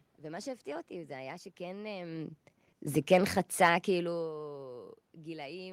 ומה שהפתיע אותי זה היה שכן, אמ, זה כן חצה כאילו גילאים